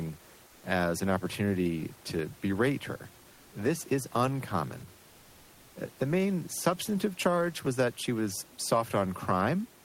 as an opportunity to berate her. This is uncommon. Uh, the main substantive charge was that she was soft on crime,